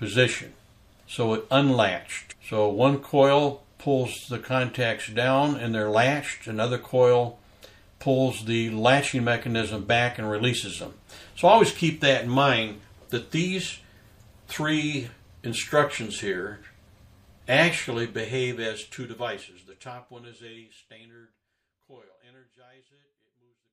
position. So it unlatched. So one coil pulls the contacts down and they're latched. Another coil pulls the latching mechanism back and releases them. So always keep that in mind that these three instructions here actually behave as two devices. The top one is a standard coil. Energize it, it moves the